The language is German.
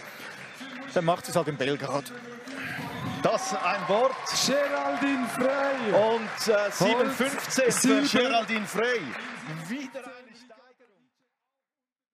Dann macht es halt in Belgrad. Das ein Wort. Geraldine Frey. Und äh, 7,15 für Geraldine Frey. Wieder eine Steigerung.